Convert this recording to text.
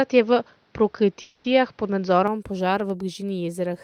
je v Prokletijah pod nadzorom požar v bližini jezera